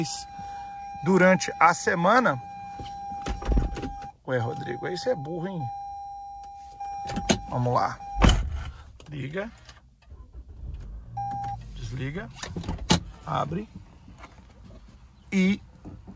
durante a semana. Ué, Rodrigo, aí você é burro, hein? Vamos lá. Liga. Desliga. Abre. E